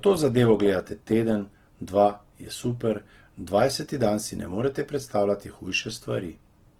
to zadevo gledate teden, dva, je super, dvajseti dan si ne morete predstavljati hujše stvari.